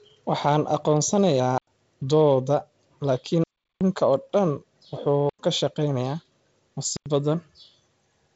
"Waxaan aqoonsanayaa da'dooda laakiin adduunka oo dhan wuu ka shaqeynayaa masiibadan."